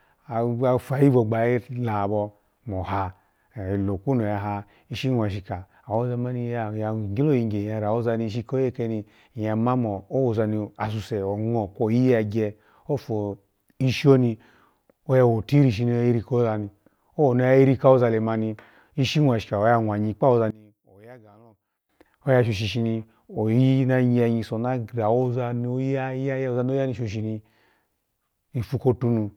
aba fayibo gbayayi laba oha, oya lokunu ya ha, ishi mwashika awoza mani, igyo lo yigye awoza mani iya ra ishi kayile keni, iya ma mo asuse ongo kwoyi ga gye ko fo ishi oni oya wo tiri oya yiri kozani owni oya yiri koza lemani, ishi mwashika oya mwa nyi kpawoza ni oya yanilo oya shoshi ni oyi na nyiso na ga gya woza ni shisheni noyaga ni shoshini ipu kotunu.